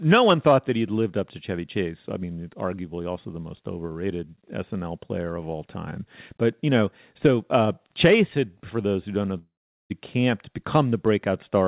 no one thought that he'd lived up to Chevy Chase. I mean, arguably also the most overrated SNL player of all time. But, you know, so uh, Chase had, for those who don't know decamped, become the breakout star